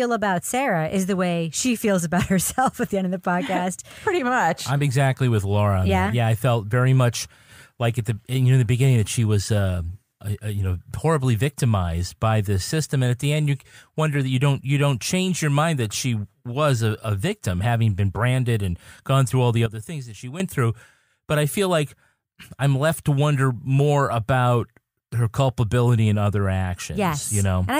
about Sarah is the way she feels about herself at the end of the podcast. Pretty much. I'm exactly with Laura. yeah. That. Yeah. I felt very much like at the, you know, in the beginning that she was, uh, you know horribly victimized by the system and at the end you wonder that you don't you don't change your mind that she was a, a victim having been branded and gone through all the other things that she went through but i feel like I'm left to wonder more about her culpability in other actions. Yes. You know? And I